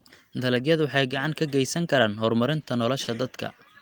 Dalagyadu waxay gacan ka geysan karaan horumarinta nolosha dadka.